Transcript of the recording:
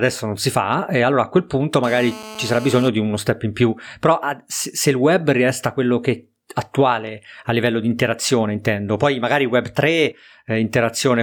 adesso non si fa, e allora a quel punto magari ci sarà bisogno di uno step in più. Però ad, se, se il web resta quello che attuale a livello di interazione, intendo. Poi magari Web3, eh, interazione